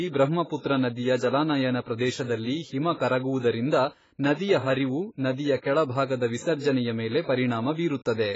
ಬ್ರಹ್ಮಪುತ್ರ ನದಿಯ ಜಲಾನಯನ ಪ್ರದೇಶದಲ್ಲಿ ಹಿಮ ಕರಗುವುದರಿಂದ ನದಿಯ ಹರಿವು, ನದಿಯ ಕೆಳಭಾಗದ ವಿಸರ್ಜನೆಯ ಮೇಲೆ ಪರಿಣಾಮ ಬೀರುತ್ತದೆ.